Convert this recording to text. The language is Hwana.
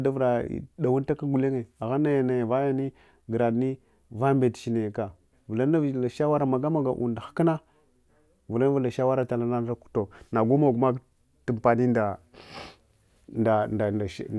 ɗavura ɗawuntaka gullaye ahanaya naya vayani guraɗm vambelchineka vulanavulal shawara maga maga undo hukuna vulanat villa shawara talana tor nagu mokmak ampani nɗa